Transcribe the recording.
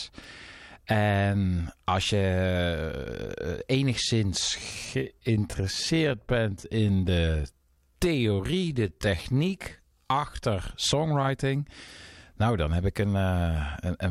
En als je eh, enigszins geïnteresseerd bent in de theorie, de techniek achter songwriting nou, dan heb ik een, eh, een, een,